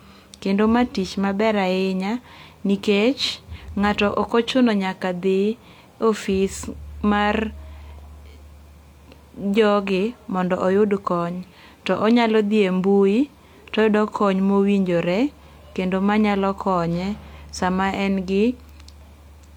Kendo ma tich maber ahinya nikech ng'ato ok ochuno nyaka dhi ofis mar jogi mondo oyud kony. To onyalo dhi e mbui toyudo kony mowinjore kendo manyalo konye sama en gi